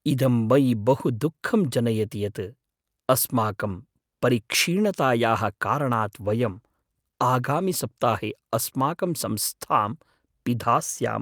इदं मयि बहु दुःखं जनयति यत् अस्माकं परिक्षीणतायाः कारणात् वयम् आगामिसप्ताहे अस्माकं संस्थां पिधास्यामः